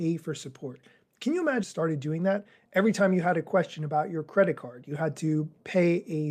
pay for support. Can you imagine started doing that? Every time you had a question about your credit card, you had to pay a